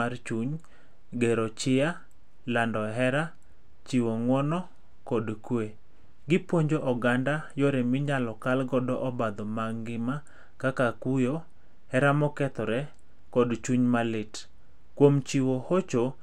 mar chuny, gero chia, lando hera, chiwo ng'uono kod kwe. Gipuonjo oganda yore minyalo kalgodo obadho mag ngima kaka kuyo, hera mokethore kod chuny malit. Kuom chiwo hocho,